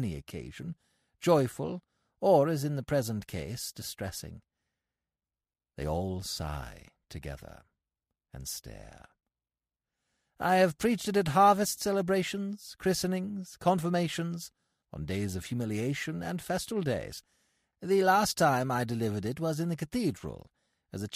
any occasion, joyful, or, as in the present case, distressing. They all sigh together and stare. I have preached it at harvest celebrations, christenings, confirmations, on days of humiliation and festal days. The last time I delivered it was in the cathedral, as a